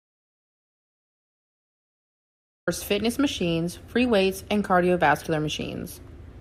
offers fitness machines, free weights, and cardiovascular machines.